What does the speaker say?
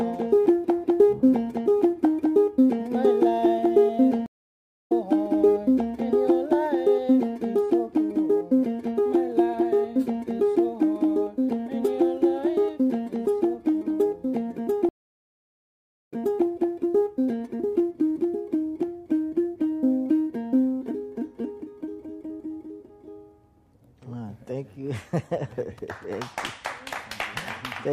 Thank you.